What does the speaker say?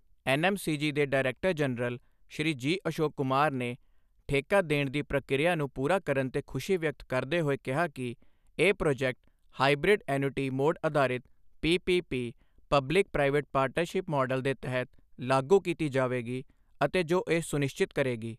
NMCG ਦੇ director general Shri G. Ashok Kumar ਨੇ ਠੇਕਾ ਦੇਣ ਦੀ ਪ੍ਰਕਿਰਿਆ ਨੂੰ ਪੂਰਾ ਕਰਨ ਤੇ ਖੁਸ਼ੀ ਵਿਅਕਤ ਕਰਦੇ ਹੋਏ ਕਿਹਾ ਕਿ ਇਹ ਪ੍ਰੋਜੈਕਟ ਹਾਈਬ੍ਰਿਡ ਐਨੂਅਟੀ ਮੋਡ ਅਧਾਰਿਤ PPP public private partnership model ਦੇ ਤਹਿਤ ਲਾਗੂ ਕੀਤੀ ਜਾਵੇਗੀ ਅਤੇ ਜੋ ਇਹ ਸੁਨਿਸ਼ਚਿਤ ਕਰੇਗੀ।